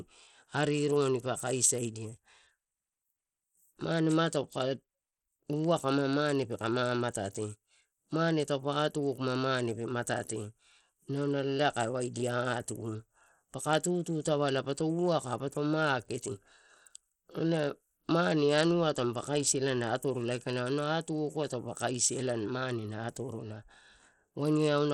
ariruani pakaisaidia mane ma taupaka uwaka, ma peke mamatate, mane taupe hatwok ma mane pe matate, inau nalo elae kai waidia atugu. Paka tututa vala pato uwaka pato makete elae mane anuai taupa kaisia elae na atorrla aikala, auna hatwok taupa kaisia elae mane na atorola waini auna